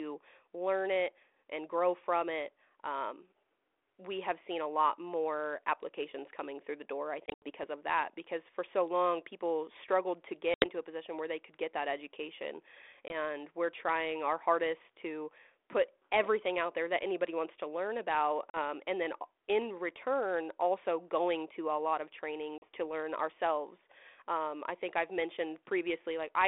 you learn it and grow from it um, we have seen a lot more applications coming through the door, I think, because of that. Because for so long, people struggled to get into a position where they could get that education. And we're trying our hardest to put everything out there that anybody wants to learn about um, and then in return, also going to a lot of trainings to learn ourselves. Um, I think I've mentioned previously, like, I